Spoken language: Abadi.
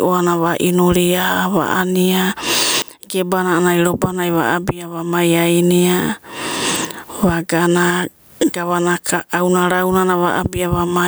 va'inuria va'ania, gebana a'anana ai rabanai va'abia va'maianina, va gana gavanaka auna raunana va'abia va'maiaina